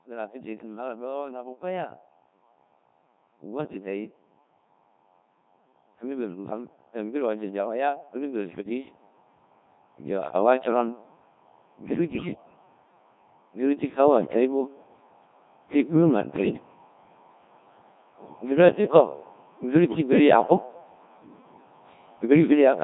gratu deyi kangalla dowon laku koyia wette deyi kunumbero «hesitation» tambiro walca jawayia kunumbero celiyi yowu awa coron biri diye, mbiri ti kawu hartayi bo, ti kunum hartayi. Mbirea ti ko, mbirea ti jili yakku, mbiri mbiri yakku